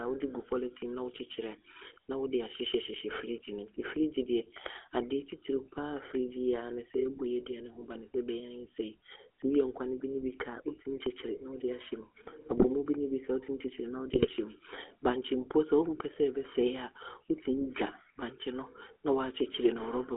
wode gu polythene mu na wokyekyere a, na wode aahyehyɛ fridge no mu. Nti fridge deɛ, adeɛ titire paa fridge ɛyɛ aa ne sɛ ɛbɔ yɛn nnuane ho bane sedeɛ ɛbɛyɛ a ɔnsɛe. Nti woyɛ nkwane bi ne bi ka a, wotumi kyekyere na wode aahyɛ mu. Abɔmuu bi nso na ɛbi ka a, wotumi kyekyere na wode aahyɛ mu. Bankye mpo sɛ wompɛ sɛ bɛsɛe a, wotumi dwa bankye no na waakyekyere no rubber